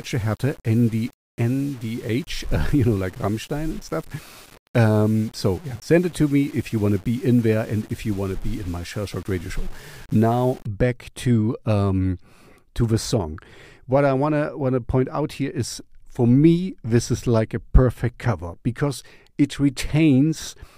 Härte, ND, NDH, uh, you know, like Rammstein and stuff. Um, so, yeah, send it to me if you want to be in there and if you want to be in my Shell Shock radio show. Now, back to um, to the song. What I want to want to point out here is for me, this is like a perfect cover because it retains